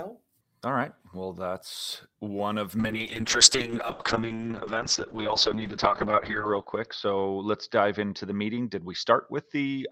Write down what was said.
All right. Well, that's one of many interesting upcoming events that we also need to talk about here, real quick. So let's dive into the meeting. Did we start with the?